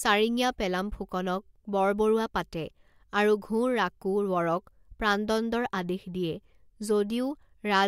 চাৰিঙীয়া পেলাম ফুকনক বৰবৰুৱা পাতে আৰু ঘোঁ ৰাকোঁ ৱৰক প্ৰাণদণ্ডৰ আদেশ দিয়ে যদিও